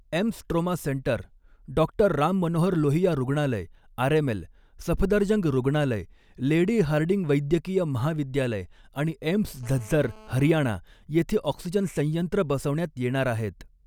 AIIMS trauma centre, Dr Ram Manohar Lohia रुग्णालय RML, Safdarjung रुग्णालय, Lady Hardinge वैद्यकीय महाविद्यालय आणि एम्स झझ्झर, हरियाणा इथे ऑक्सिजन संयंत्र बसवण्यात येणार आहेत.